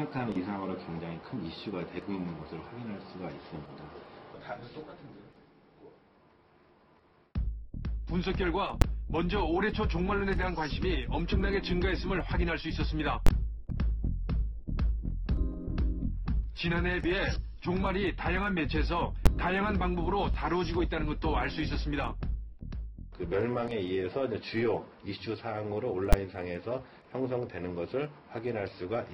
생각하는 이상으로 굉장히 큰 이슈가 되고 있는 것을 확인할 수가 있습니다. 다 똑같은데요? 분석 결과 먼저 올해 초 종말론에 대한 관심이 엄청나게 증가했음을 확인할 수 있었습니다. 지난해에 비해 종말이 다양한 매체에서 다양한 방법으로 다루어지고 있다는 것도 알 수 있었습니다. 그 멸망에 의해서 주요 이슈 사항으로 온라인상에서 형성되는 것을 확인할 수가